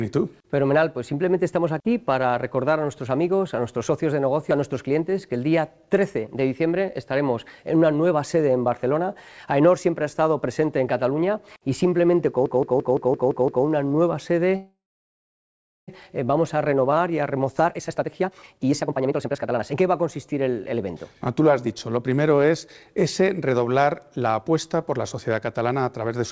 ¿y tú? Fenomenal, pues simplemente estamos aquí para recordar a nuestros amigos, a nuestros socios de negocio, a nuestros clientes, que el día 13 de diciembre estaremos en una nueva sede en Barcelona. AENOR siempre ha estado presente en Cataluña y simplemente con una nueva sede eh, vamos a renovar y a remozar esa estrategia y ese acompañamiento a las empresas catalanas. ¿En qué va a consistir el, evento? Ah, tú lo has dicho, lo primero es ese redoblar la apuesta por la sociedad catalana a través de su